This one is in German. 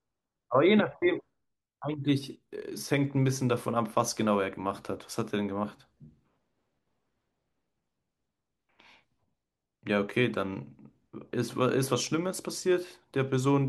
Aber je nachdem, eigentlich, äh, es hängt ein bisschen davon ab, was genau er gemacht hat. Was hat er denn gemacht? Ja, okay, dann ist, wa- ist was Schlimmes passiert der Person,